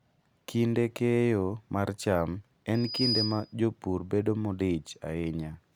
Kinde keyo mar cham en kinde ma jopur bedo modich ahinya.